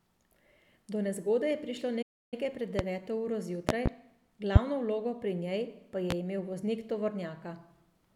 Do nezgode je prišlo nekaj pred deveto uro zjutraj, glavno vlogo pri njej pa je imel voznik tovornjaka.